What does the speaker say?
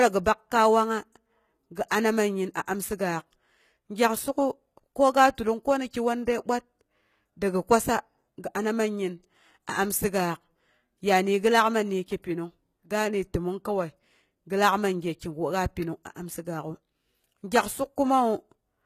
digi bak kai wnagnga gi ana mangi a amsɨgaak, ayak suk'u, koga talung koniki wandei bwat dagi kwarsa gi ana mangin a amsɨgaak, ya de gillaak kan de ki pinung, ga de təmmong kowai gi laak man gyeki gu ga a pinung a awigaaa'u. Gyak suk sumawu,